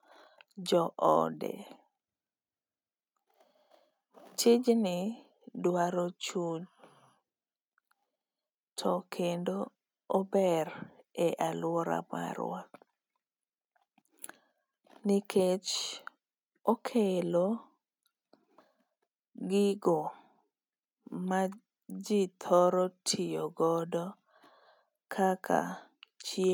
joode. Tijni dwaro chuny to kendo ober e aluora marwa nikech okelo gigo maji thoro tiyo godo kaka